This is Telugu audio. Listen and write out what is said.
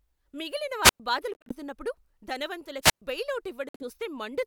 మిగిలినవాళ్ళు బాధలు పడుతున్నప్పుడు, ధనవంతులకు బెయిలవుట్ ఇవ్వటం చూస్తే